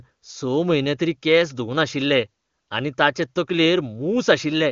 स म्हयने तरी केंस धुंवनाशिल्ले आनी ताचे तकलेर मूस आशिल्ले.